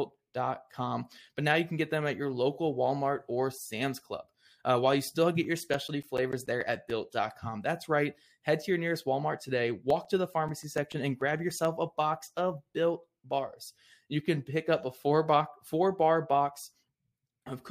built but now you can get them at your local Walmart or Sam's Club. Uh, while you still get your specialty flavors there at built.com. That's right. Head to your nearest Walmart today, walk to the pharmacy section, and grab yourself a box of built bars. You can pick up a four, bo- four bar box of